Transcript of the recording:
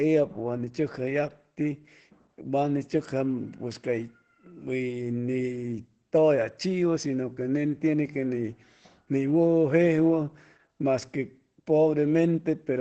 ellapu wani tsucja yacti wa ni tsucja pues cay uy ni tuya chiu si no que nen tiene que ni wuju jejuwu masque pobre mente pero